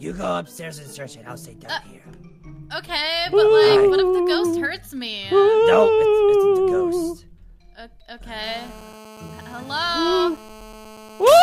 You go upstairs and search it. I'll stay down uh, here. Okay, but like, what if the ghost hurts me? No, it's, it's the ghost. O okay. Uh, Hello. Woo!